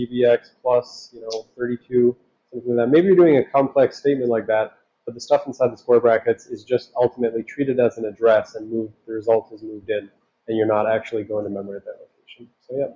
EBX plus, you know, 32, something like that. Maybe you're doing a complex statement like that, but the stuff inside the square brackets is just ultimately treated as an address and moved, the result is moved in, and you're not actually going to memory at that location. So, yeah,